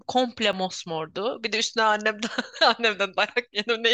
komple mosmordu. Bir de üstüne annemden annemden dayak yedim. Ne